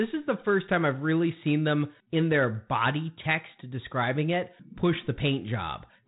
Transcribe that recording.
this is the first time I've really seen them in their body text describing it push the paint job